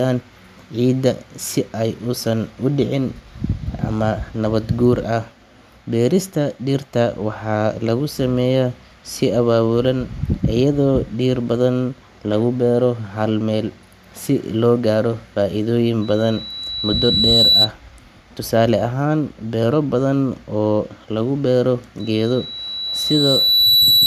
ciidda si aysan u dhicin daadad ama nabaad guur. Beerista dhirta waxaa lagu sameeyaa si abaabulan, iyadoo dhir badan lagu beero hal meel si loo gaaro faa’iidooyin badan muddo dheer ah. Tusaale ahaan, beero badan oo laga beero geedo sida